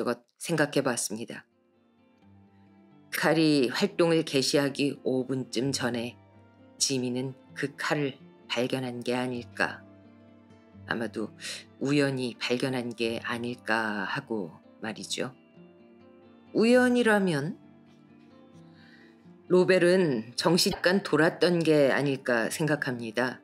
생각해 봤습니다. 칼이 활동을 개시하기 5분쯤 전에 지미는 그 칼을 발견한 게 아닐까. 아마도 우연히 발견한 게 아닐까 하고 말이죠. 우연이라면 로벨은 정신이 약간 돌았던 게 아닐까 생각합니다.